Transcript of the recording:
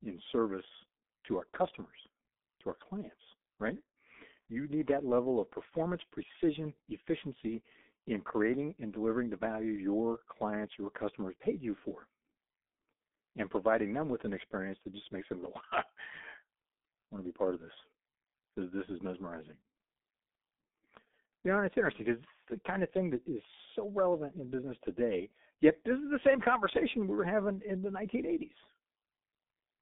in service to our customers, to our clients, right? You need that level of performance, precision, efficiency in creating and delivering the value your clients, your customers paid you for and providing them with an experience that just makes them go, I want to be part of this because this is mesmerizing. You know, and it's interesting because it's the kind of thing that is so relevant in business today. Yet, this is the same conversation we were having in the 1980s,